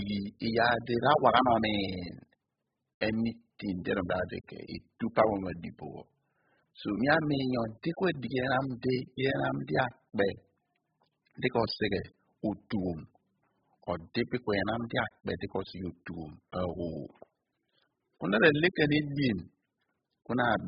adighi iyaar di ra/wa ghan omiin iyaar io erol mudaadi r'etu pa ohnu adibolo pho, mi amiin mo odi ku adighi enam di ekpe di ko tughom, odi bin ku ehaan di ekpe di ko sight otughom. ku na ra le ken ni evien, na ka